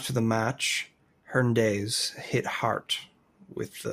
the match, Hernandez hit Hart with the